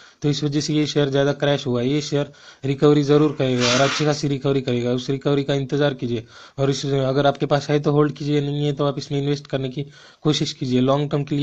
तो इस वजह से ये शेयर ज़्यादा क्रैश हुआ है ये शेयर रिकवरी ज़रूर करेगा और अच्छी खासी रिकवरी करेगा उस रिकवरी का इंतजार कीजिए और इस अगर आपके पास है तो होल्ड कीजिए नहीं है तो आप इसमें इन्वेस्ट करने की कोशिश कीजिए लॉन्ग टर्म के